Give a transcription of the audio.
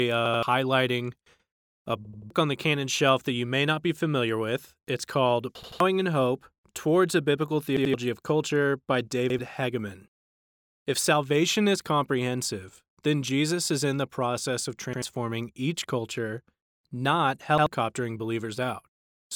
of highlighting a book on the canon shelf that you may not be familiar with. It's called Plowing in Hope Towards a Biblical Theology of Culture by David Hegeman. If salvation is comprehensive, then Jesus is in the process of transforming each culture, not helicoptering believers out. So,